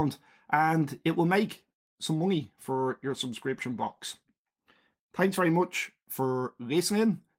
and it will make some money for your subscription box. Thanks very much for listening.